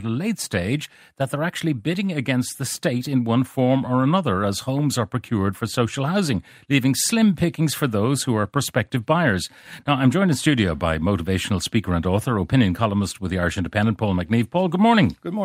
a late stage that they're actually bidding against the state in one form or another as homes are procured for social housing, leaving slim pickings for those who are prospective buyers. Now, I'm joined in studio by motivational speaker and author, opinion columnist with the Irish Independent, Paul McNeive. Paul, good morning. Good